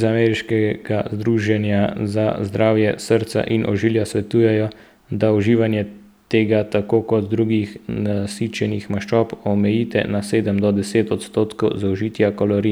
ameriškega združenja za zdravje srca in ožilja svetujejo, da uživanje tega tako kot drugih nasičenih maščob omejite na sedem do deset odstotkov zaužitih kalorij